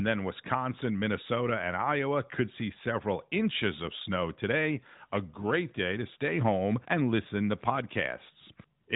then Wisconsin, Minnesota, and Iowa could see several inches of snow today. A great day to stay home and listen to podcasts.